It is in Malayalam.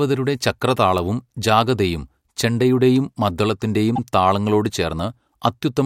ഭാഗവതരുടെ ചക്രതാളവും ജാഗതെയും, ചെണ്ടയുടെയും മദ്ദളത്തിൻ്റെയും താളങ്ങളോട് ചേർന്ന്, അത്യുത്തമമായ